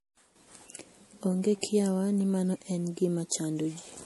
Onge kiawa ni mano en gima chando ji.